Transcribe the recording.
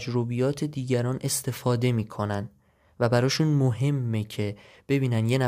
تجربیات دیگران استفاده میکنن و براشون مهمه که ببینن یه